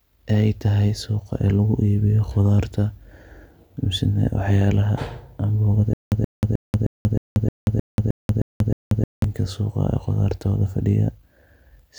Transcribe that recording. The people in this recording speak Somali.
aay tahay suuqa lagu iibiyo qudaarta, mise waxyaabaha amboogada mamooyinka suuqa qudaartoda fadiya